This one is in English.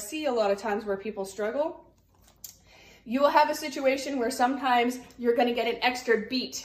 see a lot of times where people struggle, you will have a situation where sometimes you're gonna get an extra beat